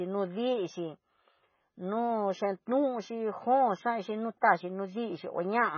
no dixhi nu chen duxhi jonxhanxi no ta xhi no dixhi doña